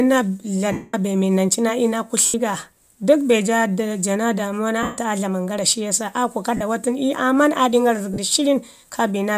naa dlama be mii nancu naa kutli ga. Dək be jaa jaa naa damuwa naa atu aa dlaman gara, shi yasa aaku ka dawa tun ii aaman aa ɗin gara zəgər shirin kaa bi